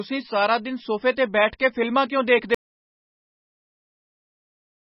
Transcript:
ਤੁਸੀਂ ਸਾਰਾ ਦਿਨ ਸੋਫੇ 'ਤੇ ਬੈਠ ਕੇ ਫ਼ਿਲਮਾਂ ਕਿਉਂ ਦੇਖਦੇ